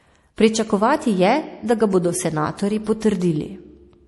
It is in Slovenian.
Pričakovati je, da ga bodo senatorji potrdili.